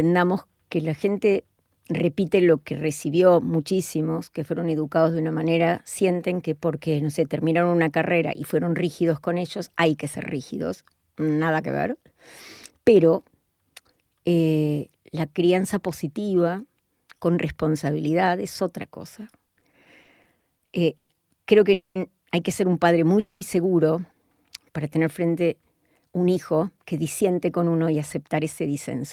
entendamos que la gente repite lo que recibió muchísimos que fueron educados de una manera, sienten que porque, no sé, terminaron una carrera y fueron rígidos con ellos, hay que ser rígidos, nada que ver. Pero eh, la crianza positiva con responsabilidad es otra cosa. Eh, creo que hay que ser un padre muy seguro para tener frente un hijo que disiente con uno y aceptar ese disenso,